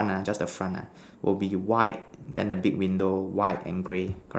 ah just the front ah will be white then the big window white and grey